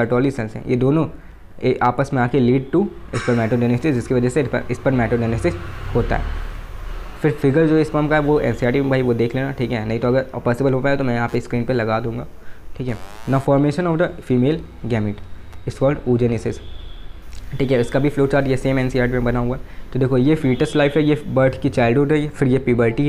Sertoli cells हैं ये दोनों आपस में आके लीड टू स्पर्मेटोजेनेसिस जिसकी वजह से स्पर्मेटोजेनेसिस होता है फिर फिगर जो स्पम का है वो एन में भाई वो देख लेना ठीक है नहीं तो अगर पॉसिबल हो पाया तो मैं यहाँ पे स्क्रीन पे लगा दूंगा ठीक है ना formation of the female gamete is called oogenesis ठीक है इसका भी फ्लो चार्ट ये सेम एन में बना हुआ है तो देखो ये फीटस लाइफ है ये बर्थ की चाइल्डहुड है फिर ये प्यबर्टी